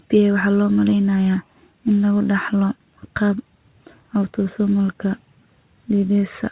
CPA waxaa loo maleynayaa in lagu dhaxlo qaab autosomalka dithesa